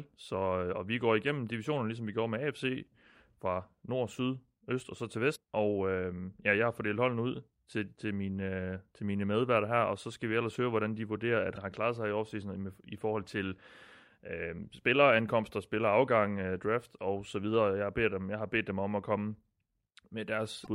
Så, øh, og vi går igennem divisionen, ligesom vi går med AFC, fra nord, syd, øst og så til vest. Og øh, ja, jeg har fordelt holdene ud til, til, mine, øh, til mine medværter her, og så skal vi ellers høre, hvordan de vurderer, at har klaret sig i offseason i forhold til øh, spillerankomster, spillerafgang, draft og så videre. Jeg, har bedt dem, jeg har bedt dem om at komme med deres bud